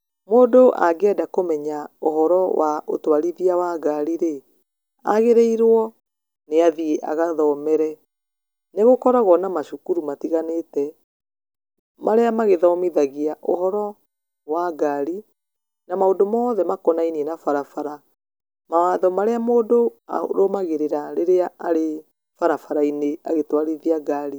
Mũndũ angĩenda kũmenya ũhoro wa ũtwarithia wa ngari rĩ, agĩrĩrwo nĩ athiĩ agathomere, nĩ gũkoragwo na macukuru matiganĩte, marĩa magĩthomithagia ũhoro wa ngari, na maũndũ moothe makonanie na barabara, mawatho marĩa mũndũ arũmagĩrĩrĩra rĩrĩa arĩ barabara -inĩ agĩtwarithia ngari.